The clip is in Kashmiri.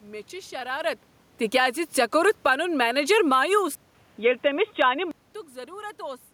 مےٚ چھ شرارت تکیازِ ژے کورتھ پنن منیجر مایوس ییلِہ تٔمس چانِہ مدتک ضرورت اوس۔